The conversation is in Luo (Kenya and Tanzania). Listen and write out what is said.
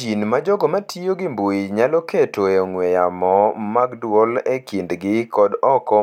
ma jogo ma tiyo gi mbui nyalo keto e ong'we yamo mag dwol e kindgi kod oko